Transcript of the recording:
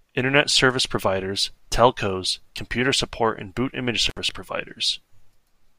Internet service providers, telcos, computer support and boot image service providers.